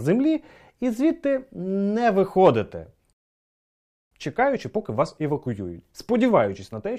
землі і звідти не виходити, чекаючи, поки вас евакуюють, сподіваючись на те,